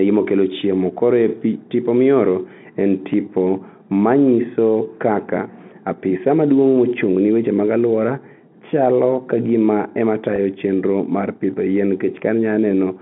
gima kelo chiemo. Koro e tipo mioro en tipo manyiso kaka apisa maduong' mochung'ne weche mag aluora chalo kagima ema tayo chenro mar pidho yien nikech ka anyaneno